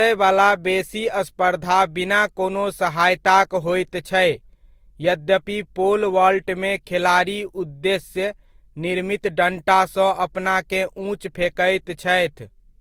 कूदयवला बेसी स्पर्धा बिना कोनो सहायताक होइत छै, यद्यपि पोल वॉल्टमे खेलाड़ी उद्देश्य निर्मित डण्टासँ अपनाकेँ ऊँच फेकैत छथि।